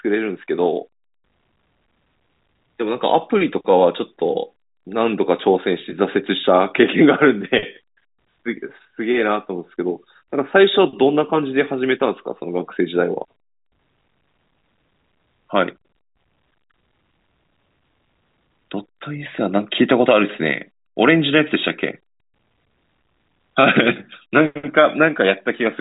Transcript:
作れるんですけど、でもなんかアプリとかはちょっと何度か挑戦して挫折した経験があるんで、す、すげえなと思うんですけど、なんか最初どんな感じで始めたんですかその学生時代は。はい。ドットインスはなんか聞いたことあるですね。オレンジのやつでしたっけはい。なんか、なんかやった気がす